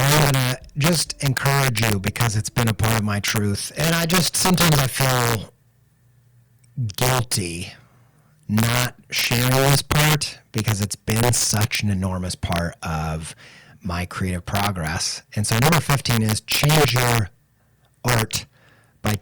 I am going to just encourage you because it's been a part of my truth. And I just sometimes I feel guilty not sharing this part because it's been such an enormous part of my creative progress. And so, number 15 is change your art by